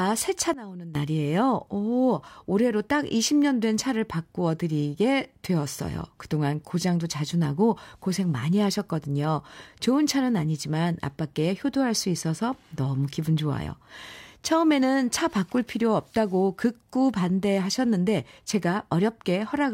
새 차 나오는 날이에요. 오, 올해로 딱 20년 된 차를 바꾸어 드리게 되었어요. 그동안 고장도 자주 나고 고생 많이 하셨거든요. 좋은 차는 아니지만 아빠께 효도할 수 있어서 너무 기분 좋아요. 처음에는 차 바꿀 필요 없다고 극구 반대하셨는데 제가 어렵게 허락을